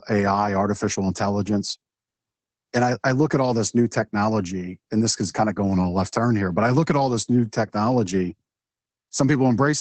AI, artificial intelligence. And I, I look at all this new technology and this is kind of going on a left turn here, but I look at all this new technology. Some people embrace